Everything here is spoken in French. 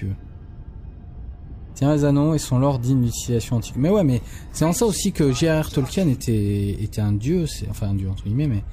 veux. Tiens, les anneaux et son lore d'une d'utilisation antique. Mais ouais, mais c'est en ça aussi que J.R.R. Tolkien était, était un dieu, enfin un dieu entre guillemets, mais...